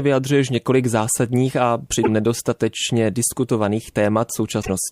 vyjadřuješ několik zásadních a přitom nedostatečně diskutovaných témat současné společnosti.